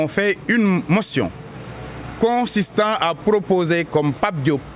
fait une motion consistant à proposer comme Pape Diop